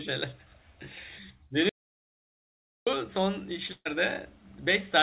şeyler. Benim bu son işlerde beş saat